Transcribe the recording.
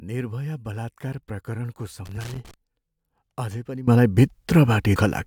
निर्भया बलात्कार प्रकरणको सम्झनाले अझै पनि मलाई भित्रबाटै दुःख